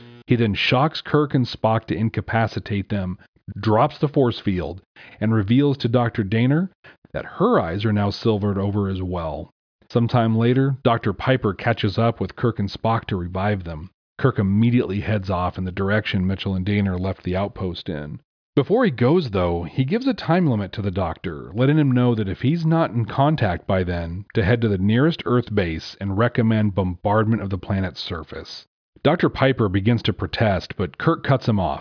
He then shocks Kirk and Spock to incapacitate them, drops the force field, and reveals to Dr. Dehner that her eyes are now silvered over as well. Sometime later, Dr. Piper catches up with Kirk and Spock to revive them. Kirk immediately heads off in the direction Mitchell and Dehner left the outpost in. Before he goes, though, he gives a time limit to the doctor, letting him know that if he's not in contact by then, to head to the nearest Earth base and recommend bombardment of the planet's surface. Dr. Piper begins to protest, but Kirk cuts him off.